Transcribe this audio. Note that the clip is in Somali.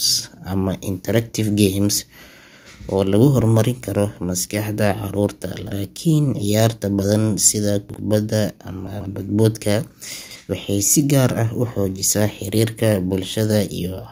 ama interactive games oo lagu hormarin karo maskaxda caruurta. Laakiin ciyaarta banaanka, sida kubadda ama boodboodka, waxay si gaar ah u xoojisaa xiriirka bulshada iyo